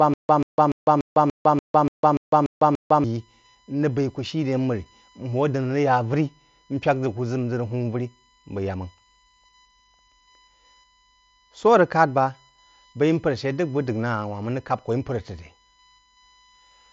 n rəg yá avərī, n pyák ʒa’ku n ʒə rəg hūm vərí bəg yá máng ʒə’ku n ʒə rəg hūm vərí bəg yá máng. Sō a rəg kād ba, baī mpər shə d’əgh bō d’əgh ná wān mēn rəg kāp kwaī mpər trí ré?